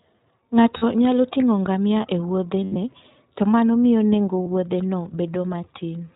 Ng'ato nyalo ting'o ngamia e Wuothene, to mano miyo nengo Wuotheno bedo matin.